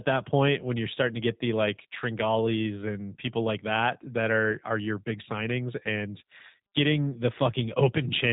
that point when you're starting to get the like Tringales and people like that that are are your big signings and getting the fucking open